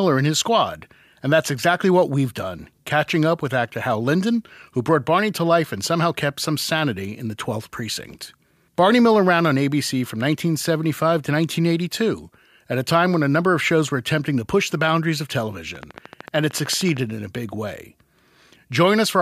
Miller and his squad. And that's exactly what we've done, catching up with actor Hal Linden, who brought Barney to life and somehow kept some sanity in the 12th precinct. Barney Miller ran on ABC from 1975 to 1982, at a time when a number of shows were attempting to push the boundaries of television, and it succeeded in a big way. Join us for